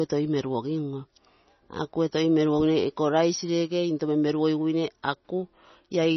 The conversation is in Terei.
mureogim. Aku ee toi meneogino iko rice lege into mem meruogiguine abuu ia